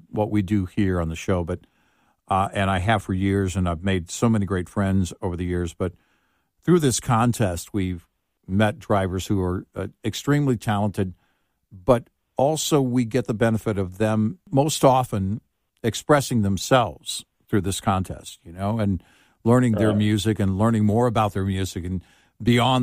what we do here on the show, but uh, and I have for years, and I've made so many great friends over the years. But through this contest, we've met drivers who are uh, extremely talented, but also we get the benefit of them most often expressing themselves through this contest, you know, and learning their music and learning more about their music and beyond